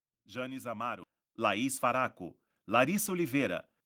Janis Amaro, Laís Faraco, Larissa Oliveira,